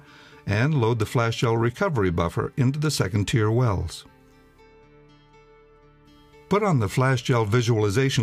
and load the FlashGel recovery buffer into the second tier wells. Put on the flash gel visualization